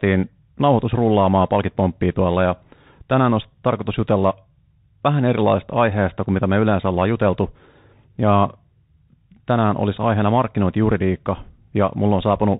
saatiin nauhoitus rullaamaan, palkit pomppii tuolla ja tänään on tarkoitus jutella vähän erilaista aiheesta kuin mitä me yleensä ollaan juteltu. Ja tänään olisi aiheena markkinointijuridiikka ja mulla on saapunut